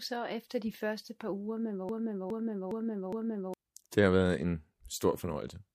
så efter de første par uger med vores Det har været en stor fornøjelse.